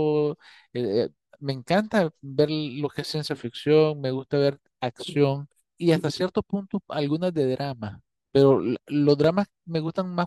eh, eh, me encanta ver lo que es ciencia ficción, me gusta ver acción y hasta cierto punto algunas de drama, pero l- los dramas me gustan más